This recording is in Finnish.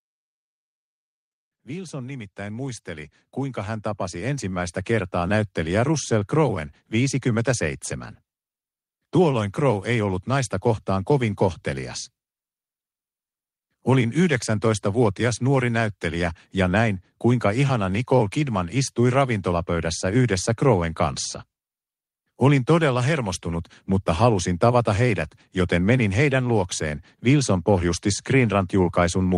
Wilson nimittäin muisteli, kuinka hän tapasi ensimmäistä kertaa näyttelijä Russell Crowen 57. Tuolloin Crow ei ollut naista kohtaan kovin kohtelias. Olin 19-vuotias nuori näyttelijä ja näin, kuinka ihana Nicole Kidman istui ravintolapöydässä yhdessä Crowen kanssa. Olin todella hermostunut, mutta halusin tavata heidät, joten menin heidän luokseen, Wilson pohjusti Screenrant-julkaisun